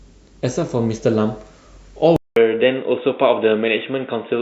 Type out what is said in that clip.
except for Mister Lam all were then also part of the management Council